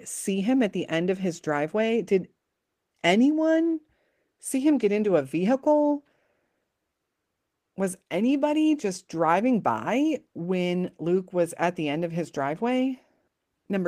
see him at the end of his driveway? Did anyone see him get into a vehicle? Was anybody just driving by when Luke was at the end of his driveway? Number